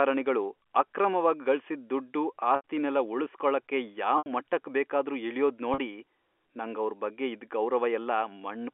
ರಾಜಕಾರಣಿಗಳು ಅಕ್ರಮವಾಗ್ ಗಳ್ಸಿದ್ ದುಡ್ಡು, ಆಸ್ತಿನೆಲ್ಲ ಉಳುಸ್ಕೊಳಕ್ಕೆ ಯಾವ್ ಮಟ್ಟಕ್ ಬೇಕಾದ್ರೂ ಇಳ್ಯೋದ್ನೋಡಿ ನಂಗವ್ರ್ ಬಗ್ಗೆ ಇದ್ದ್ ಗೌರವಯೆಲ್ಲ ಮಣ್ಣ್